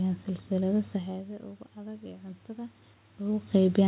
silsilado sahayda oo adag si ay cuntada ugu qaybiyaan